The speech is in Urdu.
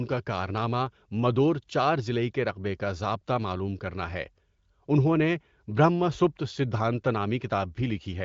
انکا کارنامہ مدور چار ضلعی کے رقبے کا ضابطہ معلوم کرنا ہے انہوں نے برہما سُپتا سٍدھانتا نامی کتاب بھی لکھی ہے